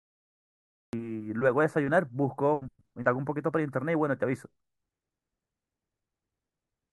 y luego de desayunar busco, indago un poquito por internet y bueno, te aviso.